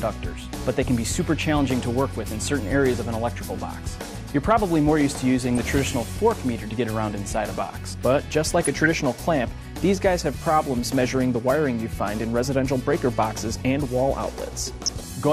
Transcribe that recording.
conductors, but they can be super challenging to work with in certain areas of an electrical box. You're probably more used to using the traditional fork meter to get around inside a box. But just like a traditional clamp, these guys have problems measuring the wiring you find in residential breaker boxes and wall outlets. Going